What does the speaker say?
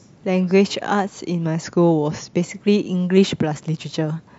language arts in my school was basically English plus Literature